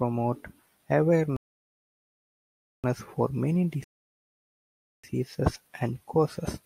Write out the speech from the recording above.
promote awareness for many diseases and causes.